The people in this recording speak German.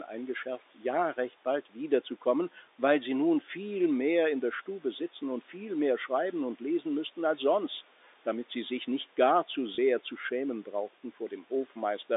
eingeschärft, ja recht bald wiederzukommen, weil sie nun viel mehr in der Stube sitzen und viel mehr schreiben und lesen müssten als sonst, damit sie sich nicht gar zu sehr zu schämen brauchten vor dem Hofmeister,